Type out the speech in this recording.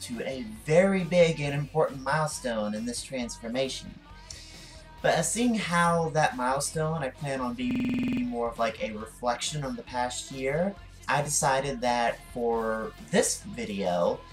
to a very big and important milestone in this transformation. But uh, seeing how that milestone I plan on being more of like a reflection on the past year, I decided that for this video,